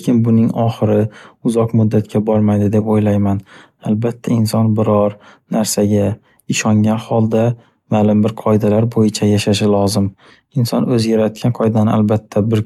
Lekin buning oxiri uzoq muddatga bormaydi deb o’ylayman. Albatta inson biror narsaga ishongan holda, malum bir qoidalar bo’yicha yashashi lozim. Inson o’zi yaratgan qoidani albatta bir